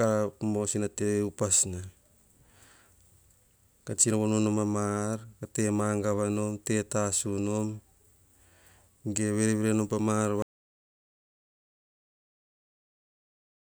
ka mosina te upas na. Katsi vonvon noma mar ka te mangava nom, ge verevere nom pa mar